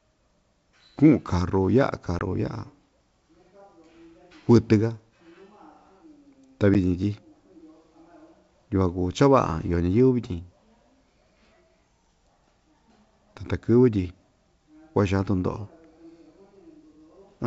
ku'un karu ya'a karu ya'a kuɨtɨ‑ka ta vityin tyi yukuan kuu cha‑va'a iyo ñayɨ́vɨ vityin ta takɨ́vɨ tyi kua'a xan tundo'o